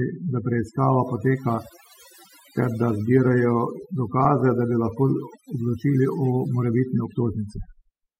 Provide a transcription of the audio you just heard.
da preiskava poteka ter da zbirajo dokaze, da bi lahko odločili o morebitni obtožnici.